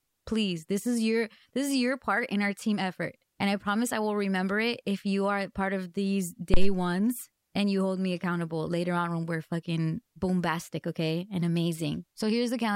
Please. This is your this is your part in our team effort. And I promise I will remember it if you are part of these day ones and you hold me accountable later on when we're fucking bombastic, okay? And amazing. So here's the